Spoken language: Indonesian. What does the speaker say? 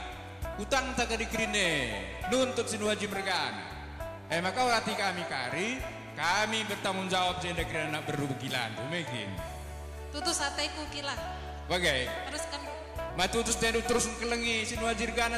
utang tak di krine nuntut wajib mereka. Eh maka hati kami kari kami bertanggung jawab jenda krina nak berhubungan tuh Tutus sateku kilah. Bagai. teruskan Batu terus tendu terus kelengi sinu ajir kana